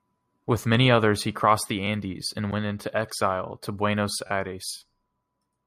With many others he crossed the Andes and went into exile to Buenos Aires.